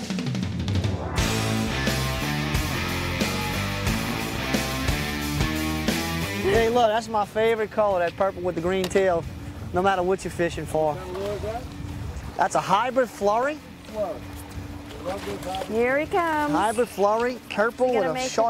hey, look, that's my favorite color, that purple with the green tail, no matter what you're fishing for. That's a hybrid flurry? Flurry. Here he comes. Hybrid Flurry, purple with a